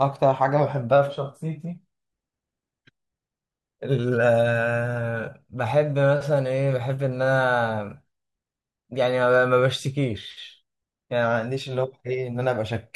اكتر حاجه بحبها في شخصيتي ال- بحب مثلا ايه بحب ان انا يعني ما ما بشتكيش يعني ما عنديش اللي هو ايه ان انا ابقى